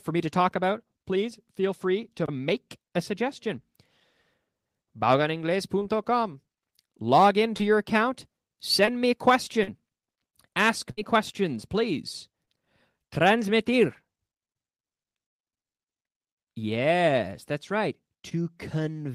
for me to talk about, please feel free to make a suggestion. Vaughaningles.com. Log into your account. Send me a question. Ask me questions, please. Transmitir. Yes, that's right to